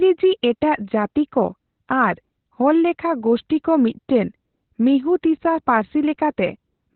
ᱤᱝᱨᱮᱡᱤ ᱮᱴᱟᱜ ᱡᱟᱹᱛᱤ ᱠᱚ ᱟᱨ ᱦᱚᱲ ᱞᱮᱠᱷᱟ ᱜᱳᱥᱴᱤᱠᱚ ᱢᱤᱫᱴᱟᱝ ᱢᱤᱦᱩᱛᱤᱥᱟ ᱯᱟᱹᱨᱥᱤ ᱞᱮᱠᱟᱛᱮ